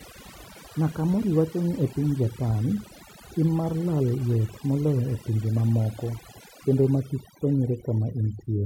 Nakamori wacho ni e piny Japan tim mar lal yot moloyo e pinje mamoko kendo ma kik fwenyre kama intie.